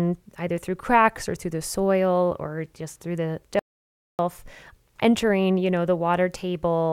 either through cracks or through the soil or just through the stone itself, entering, you know, the water table.